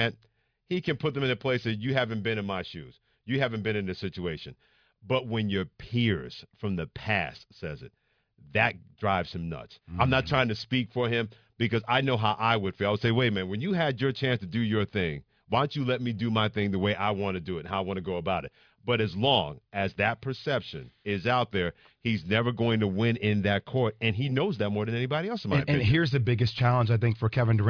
he can put them in a place that you haven't been in my shoes. You haven't been in this situation. But when your peers from the past says it, that drives him nuts. Mm-hmm. I'm not mm. trying to speak for him because I know how I would feel. I would say, wait man, when you had your chance to do your thing, why don't you let me do my thing the way I want to do it and how I want to go about it? But as long as that perception is out there, he's never going to win in that court. And he knows that more than anybody else, in my and, opinion. And here's the biggest challenge, I think, for Kevin